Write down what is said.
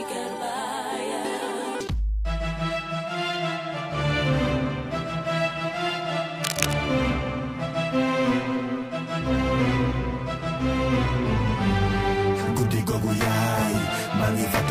yaay maa ngi